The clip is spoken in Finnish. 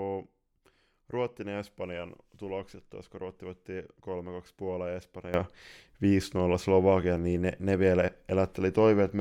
Ruottin ja Espanjan tulokset, koska Ruotti voitti 3-2 Puola ja Espanja 5-0 Slovakia, niin ne, ne vielä elätteli toiveet